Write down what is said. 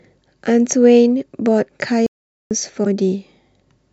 Antwain bought Kaya Toast For Audy